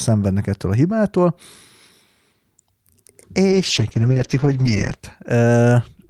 szenvednek ettől a hibától, és senki nem érti, hogy miért.